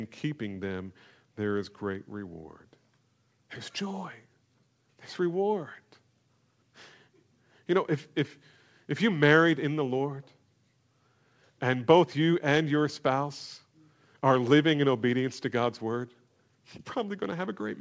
keeping them, there is great reward. There's joy. There's reward. You know, if, if, if you married in the Lord, and both you and your spouse are living in obedience to God's word, you're probably going to have a great